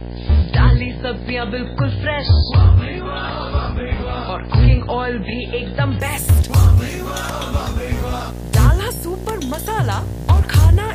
फली सब्जियां बिल्कुल फ्रेश और कुकिंग ऑयल भी एकदम बेस्ट डाला सूप पर मसाला और खाना